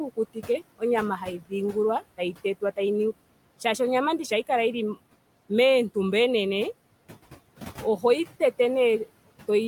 kukutike onyama hayi dhingulwa tayi tetwa tayi ningwa. shaashi onyama ndishi ohayi kala yili me- moontumba oonene. ohoyi tete nee toyi